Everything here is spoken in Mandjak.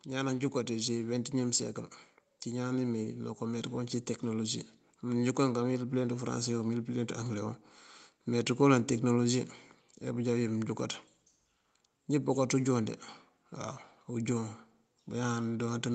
ñaan nanjukati ţí venti uñem siyëkël aci ñaan ní mee nokomeeţ koo uncí tekënologi. Mí jukank amëyël pëlënt fëranse mêyël pëlenţ uwangële uwumënţ koloŋ dí tekënologi ajá bunjá mënjúun káaţ. Njí pookat unjon de waw, unjon bañaan dooţ